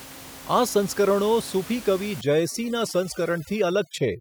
આ સંસ્કરણો સૂફી કવિ જયસીનાં સંસ્કરણથી અલગ છે.